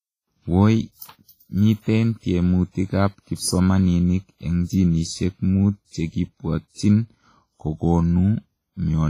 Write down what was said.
woi, mitei tiemutik ap kipsomaninik eng ginisiek muut chekibwatchiin kokonuu